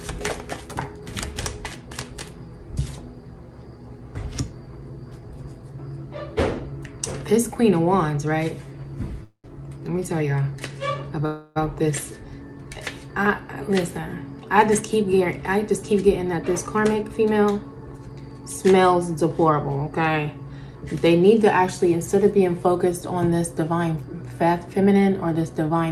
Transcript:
This Queen of Wands, right? me tell y'all about this. I listen. I just keep getting. I just keep getting that this karmic female smells deplorable. Okay, they need to actually instead of being focused on this divine feminine or this divine